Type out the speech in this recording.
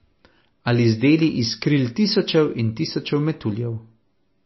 Ali z deli iz kril tisočev in tisočev metuljev.